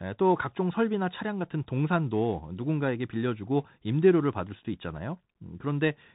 예, 또 각종 설비나 차량 같은 동산도 누군가에게 빌려주고 임대료를 받을 수도 있잖아요. 음, 그런데